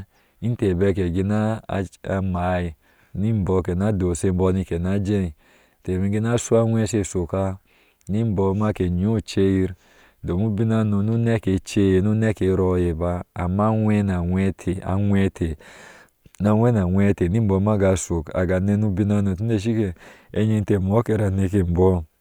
inte bakegina ammai nibɔɔ ke na joshe embɔɔ ni ke na jee intee bik kena shua agwe she shuka nibɔɔ make yi aceyir domin ubin hano nu nake ceye nuneke rɔɔye ba amma aŋwe na aŋwete na aŋwe naaŋwete niimbɔɔ aga nenu ubin hano tude shike ayeta muki iri aneke embɔɔ,